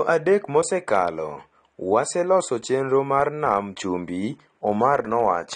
adek mosekalo, waseloso chenro mar Nam Chumbi,” Omar nowacho.